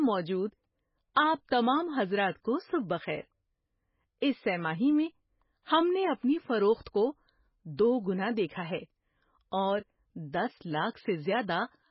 موجود آپ تمام حضرات کو صبح بخیر۔ اس سہ ماہی میں ہم نے اپنی فروخت کو دوگنا دیکھا ہے اور دس لاکھ سے زیادہ